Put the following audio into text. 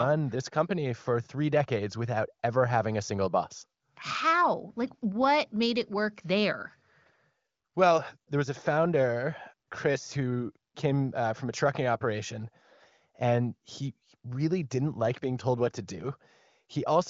run this company for three decades without ever having a single boss. How? Like, what made it work there? Well, there was a founder, Chris, who came uh, from a trucking operation, and he really didn't like being told what to do. He also